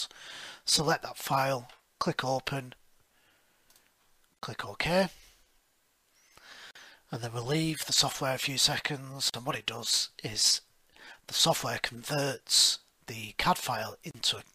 select that file, click open, click OK, and then we we'll leave the software a few seconds and what it does is the software converts the CAD file into a